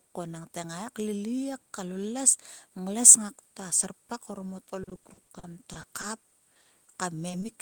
ngaik ngai kliei klulues ngles ngak kyua serpak orom o tgoluk ruk kam. ktua kap kam emik